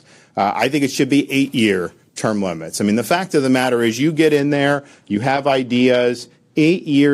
Uh, I think it should be eight year term limits. I mean, the fact of the matter is, you get in there, you have ideas, eight years